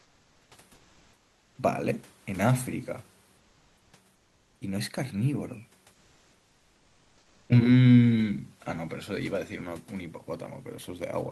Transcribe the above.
Vale, en África. Y no es carnívoro. Un- Ah, no, pero eso iba a decir una- un hipopótamo, pero eso es de agua.